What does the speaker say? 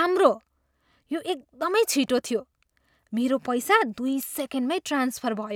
राम्रो। यो एकदमै छिटो थियो। मेरो पैसा दुई सेकेन्डमै ट्रान्सफर भयो।